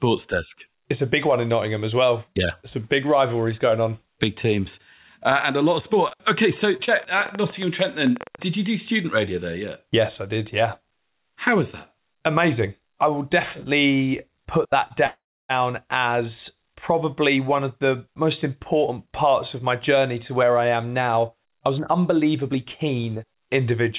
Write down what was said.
sports desk. It's a big one in Nottingham as well. Yeah, some big rivalries going on. Big teams. Uh, and a lot of sport. Okay, so Jack, at Nottingham Trent, then, did you do student radio there? Yeah. Yes, I did. Yeah. How was that? Amazing. I will definitely put that down as probably one of the most important parts of my journey to where I am now. I was an unbelievably keen individual,